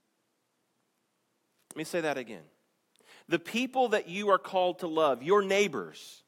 Let me say that again. The people that you are called to love, your neighbors,